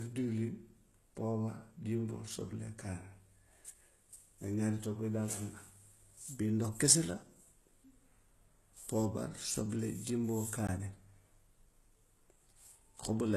def diwlin, poobar, jumbo, soble, kaani. Mais ñaari togg yi daal am na. Bii ndox kese la, poobar, soble, jumbo, kaane, xobu